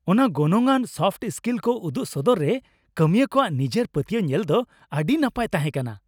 ᱚᱱᱟ ᱜᱚᱱᱚᱝᱟᱱ soft skill ᱠᱚ ᱩᱫᱩᱜ ᱥᱚᱫᱚᱨ ᱨᱮ ᱠᱟᱹᱢᱤᱭᱟᱹ ᱠᱚᱣᱟᱜ ᱱᱤᱡᱮᱨᱮ ᱯᱟᱹᱛᱭᱟᱹᱣ ᱧᱮᱞ ᱫᱚ ᱟᱹᱰᱤ ᱱᱟᱯᱟᱭ ᱛᱟᱦᱮᱸᱠᱟᱱᱟ ᱾